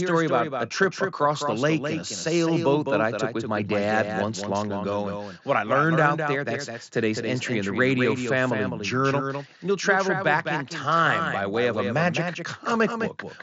hear a story about a trip across the lake in a sailboat that I took with my dad once long ago and what I learned out there. That's today's entry in the Radio Family Journal. And you'll travel back in time by way of a magic comic book